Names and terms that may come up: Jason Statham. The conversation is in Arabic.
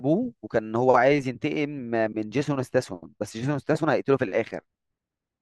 ابوه وكان هو عايز ينتقم من جيسون ستاثام بس جيسون ستاثام هيقتله في الاخر